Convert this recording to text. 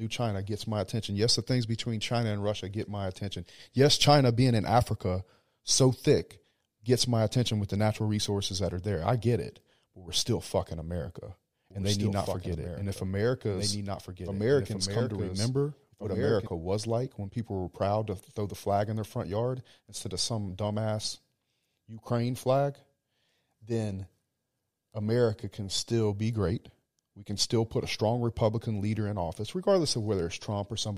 new China gets my attention. Yes, the things between China and Russia get my attention. Yes, China being in Africa so thick gets my attention with the natural resources that are there. I get it, but we're still fucking America and they need not forget it. And if America's if Americans come to remember what America was like when people were proud to throw the flag in their front yard instead of some dumbass Ukraine flag, then America can still be great we can still put a strong Republican leader in office, regardless of whether it's Trump or somebody